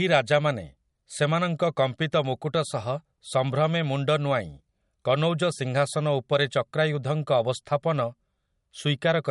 ରାଜାମାନେ, ସେମାନଙ୍କ କମ୍ପିତ ମୁକୁଟ ସହ ସମ୍ଭ୍ରମେ ମୁଣ୍ଡ ନୁଆଁଇ, କନୌଜ ସିଂହାସନ ଉପରେ ଚକ୍ରାୟୁଧଙ୍କ ଅବସ୍ଥାପନ ସ୍ୱୀକାର